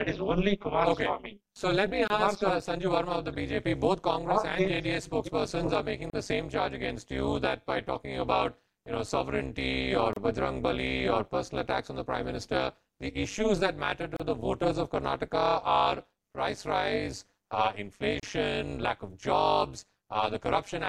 That is only Kumar okay. So let me Kumar ask uh, Sanju Verma of the BJP. Both Congress and JDS spokespersons are making the same charge against you that by talking about you know sovereignty or Bajrang Bali or personal attacks on the Prime Minister, the issues that matter to the voters of Karnataka are price rise, uh, inflation, lack of jobs, uh, the corruption